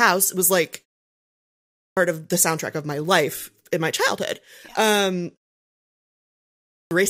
house was like part of the soundtrack of my life in my childhood. Yeah. Um, racing,